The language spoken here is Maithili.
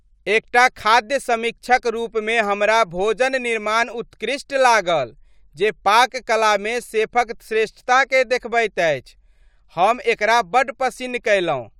एकटा खाद्य समीक्षक रूपमे हमरा भोजन निर्माण उत्कृष्ट लागल जे पाक कलामे शेफक श्रेष्ठता देखबैत अछि। हम एकरा बड़ पसिन्न कएलहुँ।